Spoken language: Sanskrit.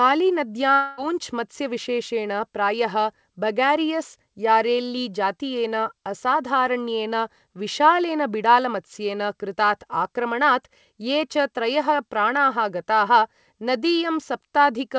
कालीनद्यां गूञ्च् मत्स्यविशेशेण, प्रायः बगारियस् यारेल्लि जातीयेन, असाधारण्येन विशालेन बिडालमत्स्येन कृतात् आक्रमणात् ये च त्रयः प्राणाः गताः नदीयं सप्ताधिक